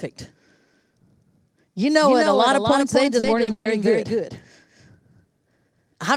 perfect you know, at a lot of points, they just weren't even very good. I've